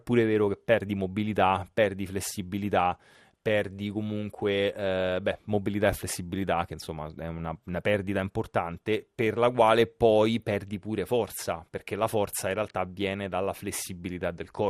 pure vero che perdi mobilità, perdi flessibilità, perdi comunque, ehm, beh, mobilità e flessibilità che insomma è una una perdita importante, per la quale poi perdi pure forza, perché la forza in realtà viene dalla flessibilità del